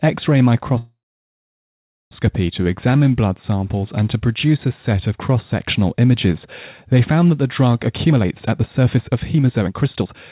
X ray microscopy to examine blood samples and to produce a set of cross sectional images. They found that the drug accumulates at the surface of hemozoin crystals,